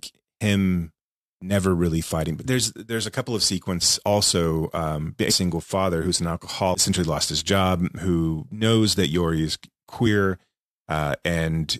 him never really fighting, but there's there's a couple of sequences. is also um, he's single father who's an alcoholic, essentially lost his job, who knows that Yori is queer uh, and